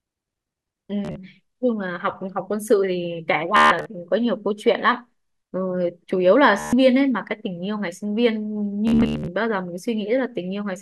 Ừ. Nhưng mà học học quân sự thì kể ra là có nhiều câu chuyện lắm. Ừ, chủ yếu là sinh viên ấy mà cái tình yêu ngày sinh viên như mình mình bao giờ mình suy nghĩ là tình yêu ngày